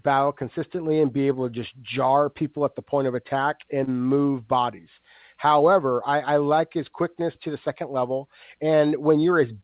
battle consistently and be able to just jar people at the point of attack and move bodies. However, I, I like his quickness to the second level, and when you're as